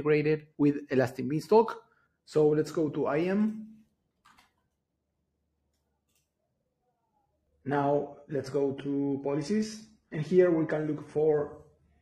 integrated with Elastic Beanstalk. So let's go to IAM. Now let's go to policies. And here we can look for